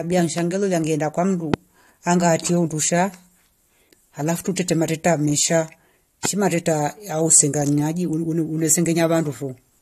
Abia mshangele wangeenda kwa mndu anga tiu undusha halafu tute temarate misha shima reta au singe nyaji ulu- ule- ulesengenya vandu fo